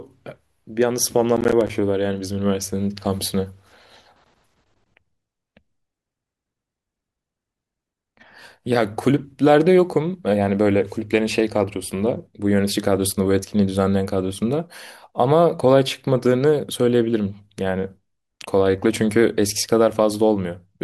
bir anda spamlanmaya başlıyorlar yani bizim üniversitenin kampüsüne. Ya kulüplerde yokum. Yani böyle kulüplerin şey kadrosunda, bu yönetici kadrosunda, bu etkinliği düzenleyen kadrosunda. Ama kolay çıkmadığını söyleyebilirim. Yani kolaylıkla çünkü eskisi kadar fazla olmuyor.